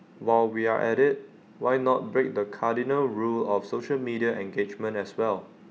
while we are at IT why not break the cardinal rule of social media engagement as well